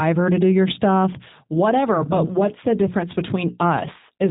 Fiverr to do your stuff, whatever. Mm-hmm. But what's the difference between us is